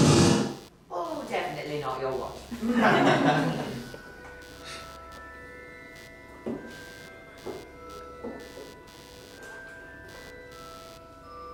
lot.